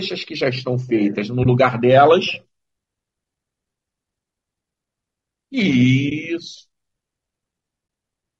as que já estão feitas no lugar delas. E